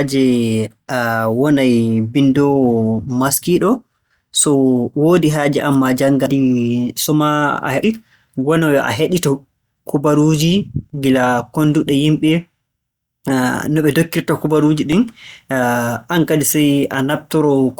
haaje a wonay binndowo maskiiɗo, so woodi haaje aan maa janngaa, so maa a he - wona yo a heɗitoo kubaruuji gila konnduɗe yimɓe no be ndokkirta kubaruuji ɗin aan kadi see a naftoroo